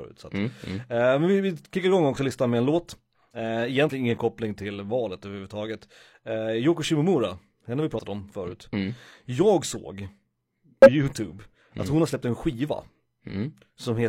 förut. Så att, mm, mm. Ehm, men vi, vi kickar igång också listan med en låt. Ehm, egentligen ingen koppling till valet överhuvudtaget. Yoko Shimomura, henne har vi pratat om förut. Mm. Jag såg på YouTube att mm. hon har släppt en skiva mm. som